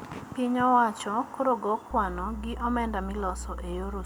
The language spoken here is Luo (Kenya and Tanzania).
Piny owacho koro go kwano gi omenda miloso e yor